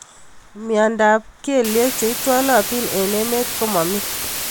Mnyendo ab kelyek cheitwalatin eng emet komami.